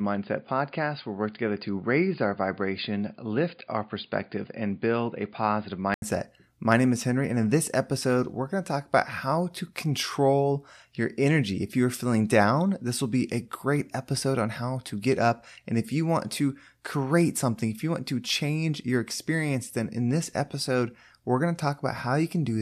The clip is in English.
Mindset Podcast, where we work together to raise our vibration, lift our perspective, and build a positive mindset. My name is Henry, and in this episode, we're going to talk about how to control your energy. If you're feeling down, this will be a great episode on how to get up. And if you want to create something, if you want to change your experience, then in this episode, we're going to talk about how you can do